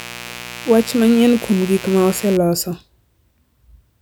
Wach manyien kuom gik ma oseloso